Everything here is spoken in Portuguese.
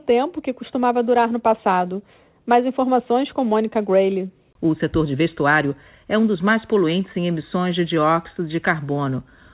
tempo que costumava durar no passado. Mais informações com Mônica Grayle. O setor de vestuário é um dos mais poluentes em emissões de dióxido de carbono.